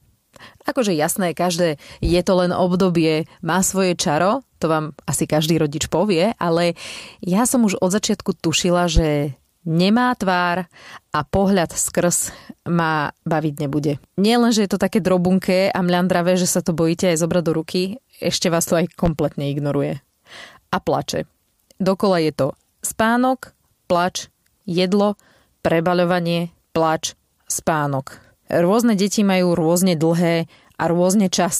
Akože jasné, každé je to len obdobie, má svoje čaro, to vám asi každý rodič povie, ale ja som už od začiatku tušila, že nemá tvár a pohľad skrz ma baviť nebude. Nie len, že je to také drobunké a mľandravé, že sa to bojíte aj zobrať do ruky, ešte vás to aj kompletne ignoruje. A plače. Dokola je to spánok, plač, jedlo, prebaľovanie, plač, spánok. Rôzne deti majú rôzne dlhé a rôzne časté